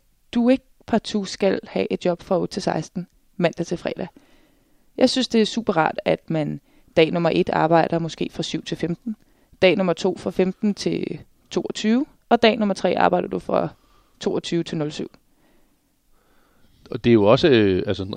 du ikke partout skal have et job fra 8 til 16 mandag til fredag. Jeg synes, det er super rart, at man dag nummer et arbejder måske fra 7 til 15, dag nummer to fra 15 til 22, og dag nummer tre arbejder du fra 22 til 07 og det er jo også øh, altså